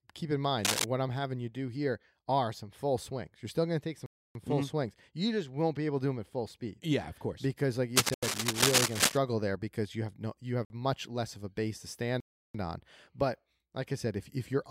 keep in mind that what I'm having you do here are some full swings. You're still going to take some full mm-hmm. swings. You just won't be able to do them at full speed. Yeah, of course. Because like you said, you're really going to struggle there because you have no you have much less of a base to stand on. But like I said, if if you're